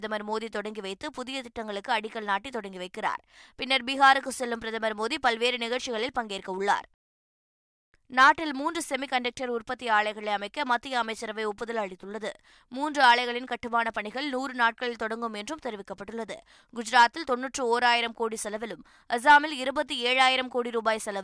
பிரதமர் மோடி தொடங்கி வைத்து புதிய திட்டங்களுக்கு அடிக்கல் நாட்டி தொடங்கி வைக்கிறார் பின்னர் பீகாருக்கு செல்லும் பிரதமர் மோடி பல்வேறு நிகழ்ச்சிகளில் பங்கேற்க உள்ளார் நாட்டில் மூன்று செமிகண்டக்டர் உற்பத்தி ஆலைகளை அமைக்க மத்திய அமைச்சரவை ஒப்புதல் அளித்துள்ளது மூன்று ஆலைகளின் கட்டுமான பணிகள் நூறு நாட்களில் தொடங்கும் என்றும் தெரிவிக்கப்பட்டுள்ளது குஜராத்தில் தொன்னூற்று ஓராயிரம் கோடி செலவிலும் அசாமில் இருபத்தி ஏழாயிரம் கோடி ரூபாய்